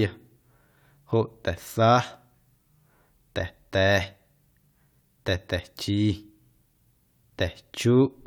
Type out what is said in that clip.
joꞌ ta̱sa, ta̱ta̱, ta̱ta̱ chi, ta̱chuꞌ,